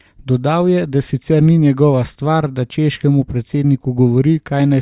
Dodal je, da sicer ni njegova stvar, da češkemu predsedniku govori, kaj naj